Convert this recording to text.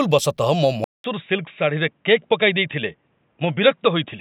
ଭୁଲ୍‌ବଶତଃ ମୋ ମୈଶୂର୍ ସିଲ୍‌କ ଶାଢ଼ୀରେ କେକ୍ ପକାଇଦେଇଥିଲେ, ମୁଁ ବିରକ୍ତ ହୋଇଥିଲି।